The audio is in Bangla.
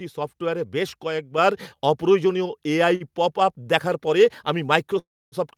সফ্টওয়্যারে বেশ কয়েকবার অপ্রয়োজনীয় এআই পপআপ দেখার পরে আমি মাইক্রোসফ্টকে